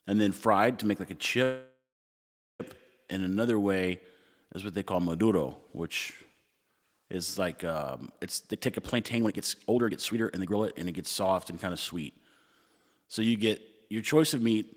and then fried to make like a chip, and another way is what they call maduro, which is like um, it's they take a plantain when it gets older, it gets sweeter, and they grill it and it gets soft and kind of sweet. So you get your choice of meat,